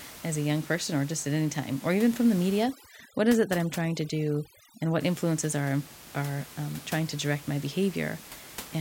as a young person or just at any time or even from the media? What is it that I'm trying to do and what influences are, are um, trying to direct my behavior